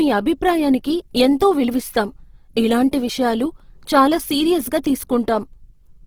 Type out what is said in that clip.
మీ అభిప్రాయానికి ఎంతో విలువిస్తాం, ఇలాంటి విషయాలు చాలా సీరియస్గా తీసుకుంటాం.